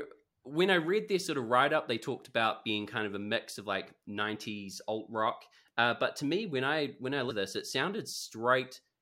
when I read their sort of write up, they talked about being kind of a mix of like 90s alt rock. Uh, but to me, when I when I to this, it sounded straight